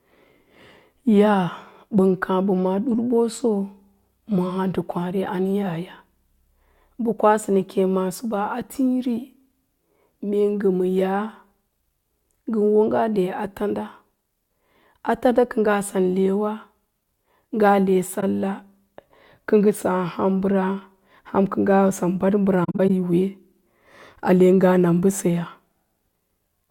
Ya'a ɓan káá mbə ma'á ɗurɓosn ma andəkwááew ya'aya, bə kwasə nə kéé masoɓa, a tiiri me ngə ma ya'a, kə ngaa le a tanda tanda kə ngaa sa lera, ngá le salla, kə ng sáá ham mbərás, ham kə ngaa sa bad mbərááɓa yi wee ate ngaa na mbəseyaa